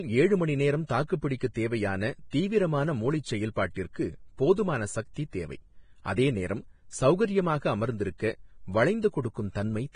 ஏழு மணி நேரம் தாக்குப்பிடிக்கத் தேவையான தீவிரமான மூளைச் செயல்பாட்டிற்கு போதுமான சக்தி தேவை, அதே நேரம் சௌகரியமாக அமர்ந்திருக்க, வளைந்து கொடுக்கும் தன்மை